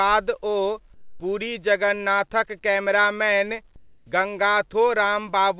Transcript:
बाद ओ पुरी जगन्नाधक कैमरामैन गङ्गाथो रामबाबूमे